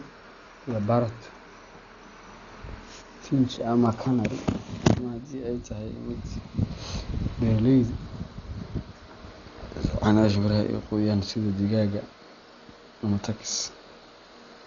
sida parrot, finch ama canary, ama haddii ay tahay mid beeraleyda xanaanada shinbiraha u quudiyaan sida digaagga ama turkeys,